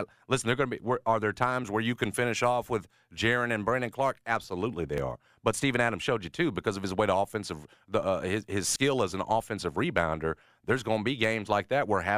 I, listen, they're going to be. Are there times where you can finish off with Jaren and Brandon Clarke? Absolutely, they are. But Steven Adams showed you too because of his way to offensive, the, uh, his his skill as an offensive rebounder. There's going to be games like that where having